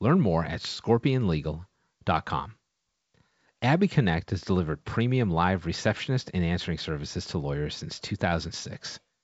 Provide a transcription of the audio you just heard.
Learn more at scorpionlegal.com. Abby Connect has delivered premium live receptionist and answering services to lawyers since 2006.